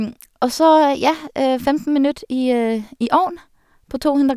Og så, ja, femten minutt i i ovnen på to hundre